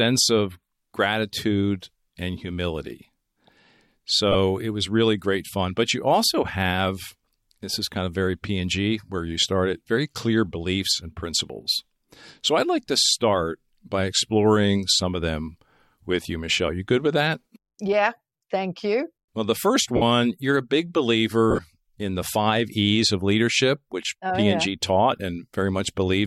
sense of gratitude and humility. So it was really great fun. But you also have this is kind of very P&G where you started, very clear beliefs and principles. So I'd like to start by exploring some of them with you, Michelle. You good with that? Yeah, thank you. Well, the first one, you're a big believer in the five E's of leadership, which oh, P&G yeah. taught and very much believed